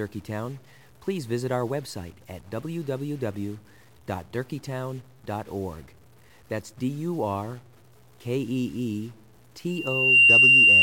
Durkeetown, please visit our website at www.durkeetown.org. That's D U R K E E T O W